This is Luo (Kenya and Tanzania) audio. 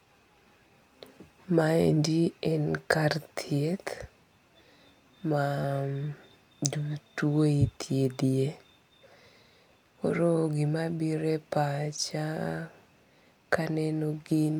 Maendi en kar thieth, ma jomatuo ithiethie, koro gima biro e pacha kaneno ginie